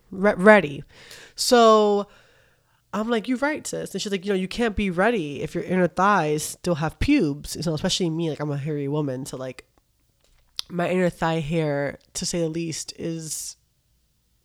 re- ready. So I'm like, you're right, sis. And she's like, you know, you can't be ready if your inner thighs still have pubes. You know, especially me, like I'm a hairy woman. So like my inner thigh hair, to say the least, is